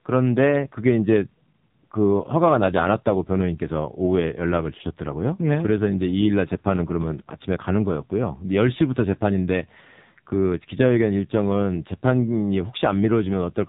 그런데 그게 이제 그 허가가 나지 않았다고 변호인께서 오후에 연락을 주셨더라고요. 네. 그래서 이제 이일날 재판은 그러면 아침에 가는 거였고요. 근데 10시부터 재판인데 그 기자회견 일정은 재판이 혹시 안 미뤄지면 어떨까